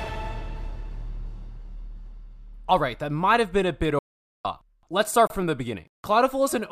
All right, that might have been a bit top. Let's start from the beginning. Cloutiful is an